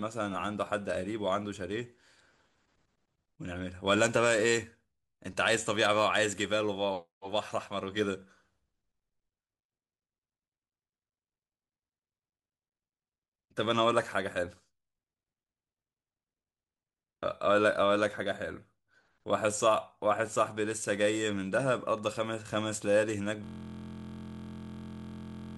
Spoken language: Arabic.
مثلا عنده حد قريب وعنده شاليه ونعملها ولا انت بقى ايه انت عايز طبيعة بقى وعايز جبال وب- وبحر احمر وكده طب انا اقول لك حاجة حلوة اقول لك اقول لك حاجة حلوة واحد صاح واحد صاحبي لسه جاي من دهب قضى خمس خمس ليالي هناك ب